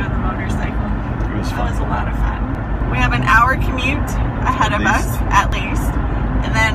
on the motorcycle. It was fun. That was a lot of fun. We have an hour commute ahead at of least. us, at least. And then